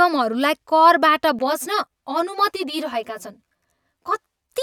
निगमहरूलाई करबाट बच्न अनुमति दिइरहेका छन्। कत्ति